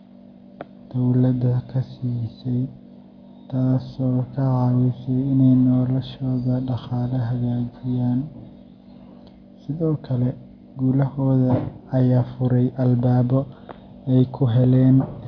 dowladda ka siisay, taasoo ka caawisay inay noloshooda dhaqaale hagaajiyaan. Sidoo kale, guulahooda ayaa furay albaabo ay ku helaan